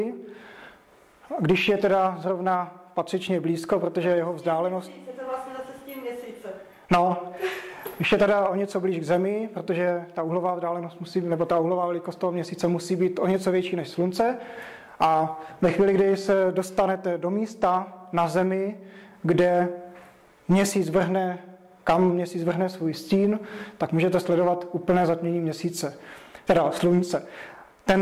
Když je teda zrovna patřičně blízko, protože jeho vzdálenost... Vlastně no, ještě teda o něco blíž k Zemi, protože ta uhlová vzdálenost musí, nebo ta uhlová velikost toho měsíce musí být o něco větší než Slunce. A ve chvíli, kdy se dostanete do místa na Zemi, kde měsíc vrhne, kam měsíc vrhne svůj stín, tak můžete sledovat úplné zatmění měsíce, teda slunce.